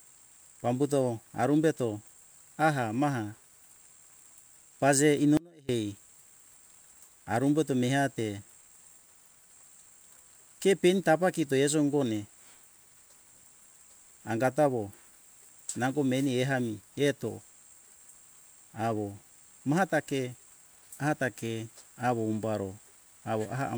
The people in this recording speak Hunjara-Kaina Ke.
pambuto arumbeto aha maha paze inono ehei arumboto mehate ke peni tapa kito ezo ingone angatawo nango meni ehami eto awo mata ke ata ke awo umbaro au ah